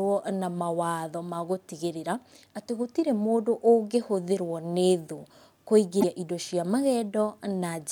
na mawatho ma gũtigĩrĩra atĩ gũtirĩ mundũ ũngihũthĩrwo nĩ thũ kũingĩria indo cia magendo na